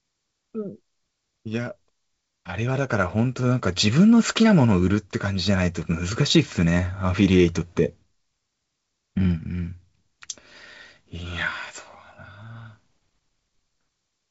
うんいや、あれはだから本当なんか自分の好きなものを売るって感じじゃないと難しいっすね。アフィリエイトって。うんうん。いやー、そうだ